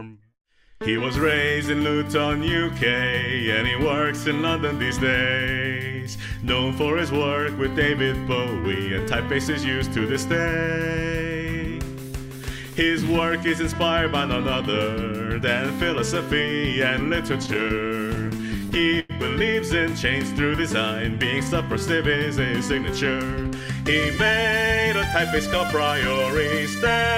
He was raised in Luton, UK, and he works in London these days. Known for his work with David Bowie and typefaces used to this day. His work is inspired by none other than philosophy and literature. He believes in change through design, being subversive is his signature. He made a typeface called Priori, stands